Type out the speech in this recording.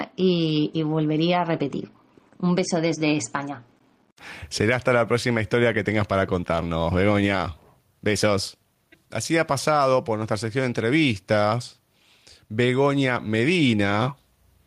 y, y volvería a repetir. Un beso desde España. Será hasta la próxima historia que tengas para contarnos, Begoña. Besos así ha pasado por nuestra sección de entrevistas Begoña Medina,